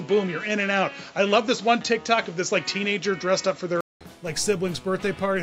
boom, you're in and out. I love this one TikTok of this like teenager dressed up for their like sibling's birthday party